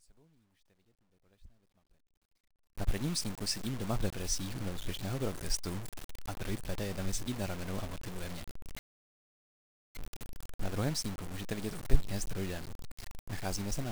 Na prvním snímku sedím doma v depresích u neúspěšného testu a droid PD1 mi sedí na ramenu a motivuje mě. Na druhém snímku můžete vidět opět mě s droidem, Nacházíme se na